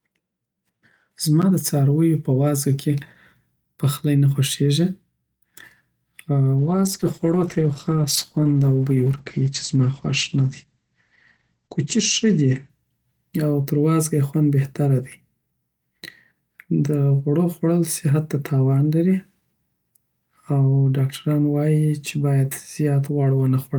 زما د څارويو په وازګه کې پخلی نه خوښیږی وازګه خوړو ته یو خاص خوند او بوی ورکوي چی زما خوښ ندی کوچی ښه دی او تر وازګه یی خوند بهتره دی د غوړو خوړل صحت ته تاوان لری او داکتران وایی چی باید زیات غوړ ونه خوړل